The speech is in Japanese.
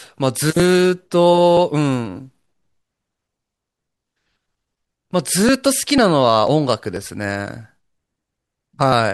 まあずーっと、うん。まあずーっと好きなのは音楽ですね。は